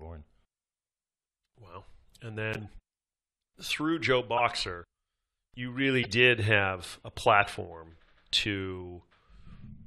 born. Wow. And then through Joe Boxer, you really did have a platform to